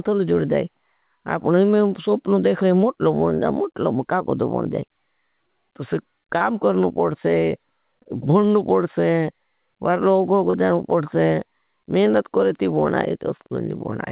थोड़ी जोड़ जाए। आपनों में सोपनों देख रहे, मोटलों बन जा, मोटलों का कज़े बन जाए। तो काम करनु पड़े, बननु पड़े, बारा लोगों जानु पड़े, मेंनत करती बन आए, तोस्तों जी बन